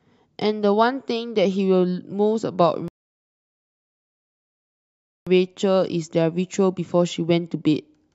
and the one thing that he will most about Rachel is their ritual before she went to bed